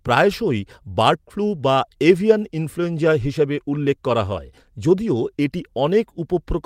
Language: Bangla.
প্রায়শই "বার্ড ফ্লু" বা "এভিয়ান ইনফ্লুয়েঞ্জা" হিসাবে উল্লেখ করা হয়, যদিও এটি অনেক উপপ্রকারের